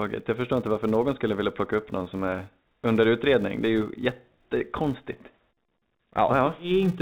laget. Jag förstår inte varför någon skulle vilja plocka upp någon som är under utredning. Det är ju jättekonstigt. Ja. ja. Det är inte